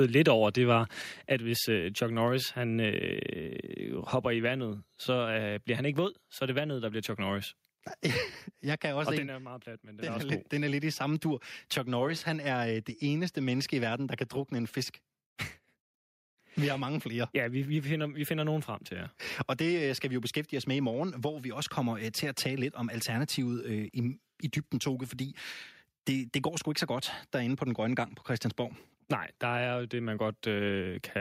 lidt over, det var, at hvis øh, Chuck Norris han øh, hopper i vandet, så øh, bliver han ikke våd, så er det vandet, der bliver Chuck Norris. Jeg kan også og en... den er meget plat, men den, den er, er også lidt, Den er lidt i samme dur. Chuck Norris, han er øh, det eneste menneske i verden, der kan drukne en fisk. Vi har mange flere. Ja, vi, vi, finder, vi finder nogen frem til, jer. Og det øh, skal vi jo beskæftige os med i morgen, hvor vi også kommer øh, til at tale lidt om alternativet øh, i, i dybden, Toge, fordi det, det går sgu ikke så godt derinde på den grønne gang på Christiansborg. Nej, der er jo det, man godt øh,